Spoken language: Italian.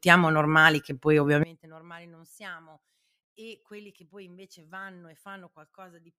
normali, che poi ovviamente normali non siamo, e quelli che poi invece vanno e fanno qualcosa di